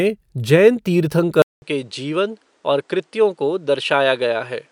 में जैन तीर्थङ्करों के जीवन और कृत्यों को दर्शाया गया है।